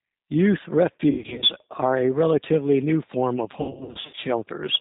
Youth refuges are a relatively new form of homeless shelters.